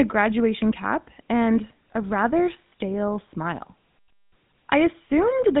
a graduation cap and a rather stale smile. I assumed the